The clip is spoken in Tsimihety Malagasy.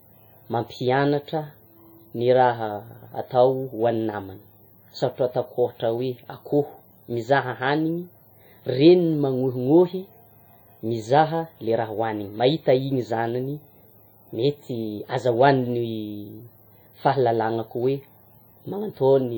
mampianatra ny raha atao ho an'ny namany, asa ataoko hoe akoho mizaha haniny, reniny manoro ny ôhy mizaha le raha hoaniny; mahita iny zanany mety azahoany ny fahalalana koa hoe: mangnano i tôho ny